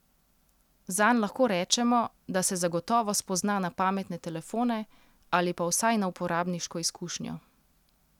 Zanj lahko rečemo, da se zagotovo spozna na pametne telefone ali pa vsaj na uporabniško izkušnjo.